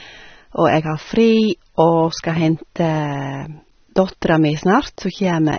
Og jeg har fri og skal hente dattera mi snart, som kjeme